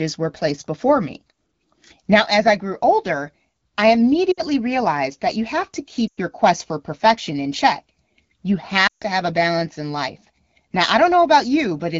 were placed before me. Now, as I grew older, I immediately realized that you have to keep your quest for perfection in check. You have to have a balance in life. Now, I don't know about you, but